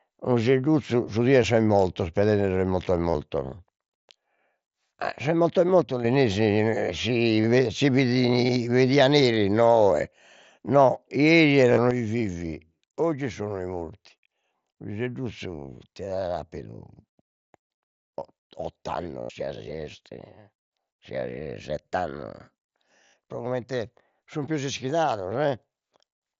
Unu pisedduzzu su die 'e sos Mortos, pedende sos mortos mortos, a sos mortos mortos li nesi si fi si fit pedian eris no oe, no ieri erano i vivi, oggi sono i morti, unu pisedduzzu ite det aer appidu o- ott'annos, si 'asi est, si 'asi est, sett'annos, pro comente sun pius ischidados,